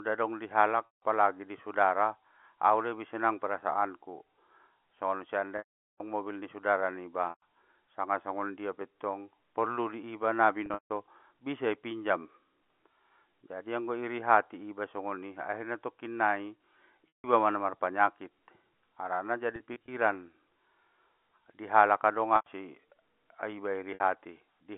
dong dihalak apalagi i sudara, au lebih senang perasaan ku, songon seandaina adong mobil nisudara niba, sanga songondia pettong, porlu di iba na binoto, bisa ipinjam, jadi anggo iri hati iba songoni akhirna tokkinnai ibama na marpanyakit, harana jadi pikiran. Dihalak adong asi, iba iri hati,